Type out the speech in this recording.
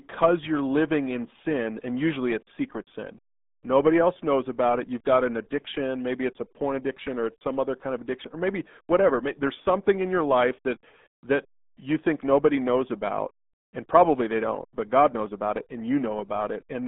because you're living in sin and usually it's secret sin. Nobody else knows about it. You've got an addiction, maybe it's a porn addiction or it's some other kind of addiction or maybe whatever. There's something in your life that that you think nobody knows about and probably they don't, but God knows about it and you know about it. And